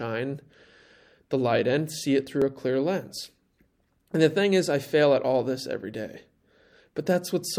shine the light in, see it through a clear lens. And the thing is, I fail at all this every day. But that's what's